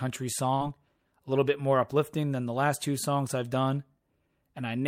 country song, a little bit more uplifting than the last two songs I've done. And I